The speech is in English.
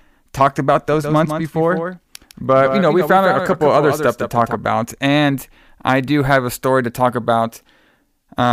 talked about those months before. But, you know, we found a couple other stuff to talk about. And I do have a story to talk about